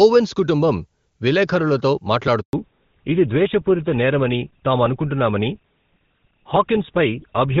ovens కుటుంబం విలేఖరులతో మాట్లాడుతూ ఇది ద్వేషపూరిత నేరమని తాము అనుకుంటున్నామని, హాకిన్స్పై